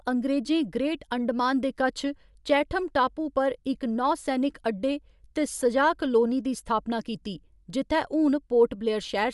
अंग्रेजें ग्रेट अंडमान दे कच्छ चैठम टापू पर इक नौसैनिक अड्डे ते स'जा कालोनी दी स्थापना कीती, जित्थै हून पोर्ट ब्लेयर शैह्‌र